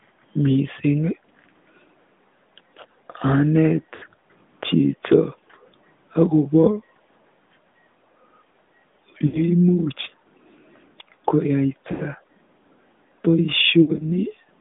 mising aneet chito akobo oleimuch koyaita boisioni